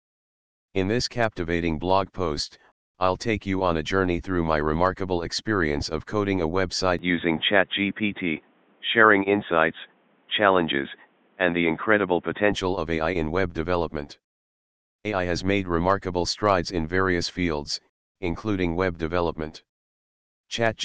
In this captivating blog post, I'll take you on a journey through my remarkable experience of coding a website using ChatGPT, sharing insights, challenges, and the incredible potential of AI in web development. AI has made remarkable strides in various fields, including web development.